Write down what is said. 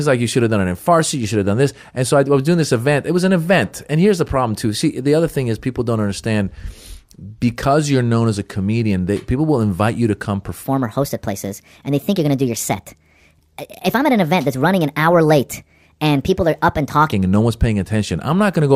like you should have done it in Farsi, you should have done this. And so I, I was doing this event. It was an event. And here's the problem too. See, the other thing is people don't understand because you're known as a comedian, they, people will invite you to come perform or host at places and they think you're going to do your set. If I'm at an event that's running an hour late, and people are up and talking and no one's paying attention, I'm not going to go